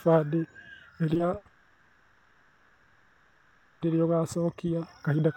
gĩbandĩ rĩrĩa rĩrĩa ũgacokĩa, kahĩnda